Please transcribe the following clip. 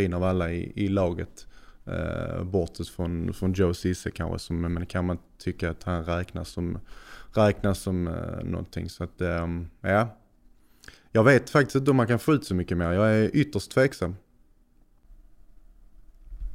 av alla i, i laget? Eh, bortsett från, från Joe Cisse kanske, som, men kan man tycka att han räknas som, räknas som eh, någonting. Så att, eh, ja. Jag vet faktiskt inte om man kan få ut så mycket mer. Jag är ytterst tveksam.